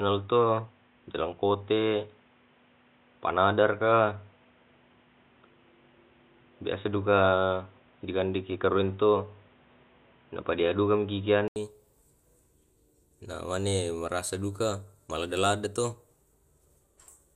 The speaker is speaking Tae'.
sic'cok mo kandei.